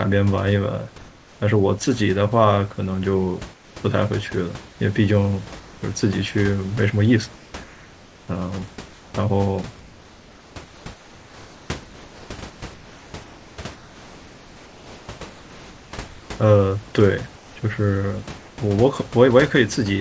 边玩一玩，但是我自己的话，可能就不太会去了，因为毕竟就是自己去没什么意思，嗯，然后呃，对，就是我我可我也我也可以自己